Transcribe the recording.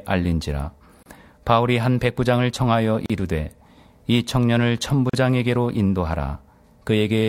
알린지라. 바울이 한 백부장을 청하여 이르되 이 청년을 천부장에게로 인도하라. 그에게